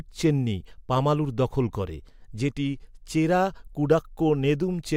চেন্নি পামালুর দখল করে, যেটি চেরা কুডাক্কো নেদুম